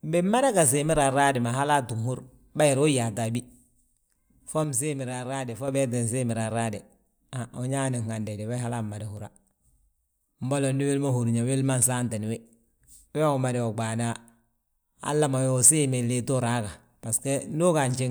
bimada ga siimi raraadi ma halaa tti húri, bayiri hú yaata a bi. Fo bisiimi raraade, fo bii tti siim raraade han uñaanin hande we de we halaa mmada húra. Mboli ndi wili ma húri yaa wili ma saantini wi, we umada wi ɓaana. Halla ma wi usiimi liiti uraa ga? Basgo ndu uga a njiŋne,